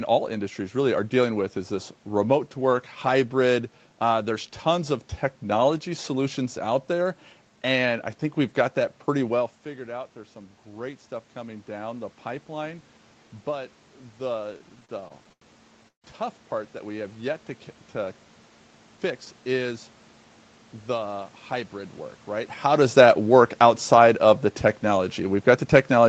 all industries really are dealing with is this remote to work, hybrid. Uh, there's tons of technology solutions out there. And I think we've got that pretty well figured out. There's some great stuff coming down the pipeline. But the, the tough part that we have yet to, to fix is the hybrid work, right? How does that work outside of the technology? We've got the technology, we can make